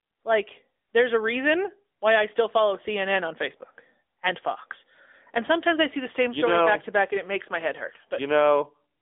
Like, there's a reason why I still follow CNN on Facebook and Fox. And sometimes I see the same story you know, back to back and it makes my head hurt. But you know,